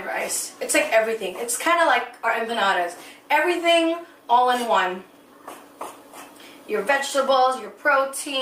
rice. It's like everything. It's kind of like our empanadas. Everything all in one. Your vegetables, your protein,